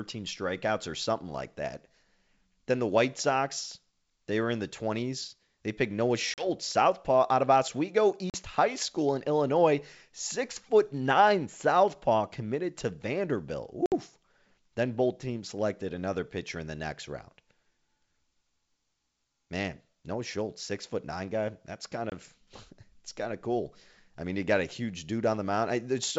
13 strikeouts or something like that. Then the White Sox, they were in the 20s. They picked Noah Schultz, Southpaw out of Oswego East High School in Illinois, six foot nine Southpaw committed to Vanderbilt. Oof. Then both teams selected another pitcher in the next round. Man, Noah Schultz, six foot nine guy. That's kind of it's kind of cool. I mean, he got a huge dude on the mound. I, there's so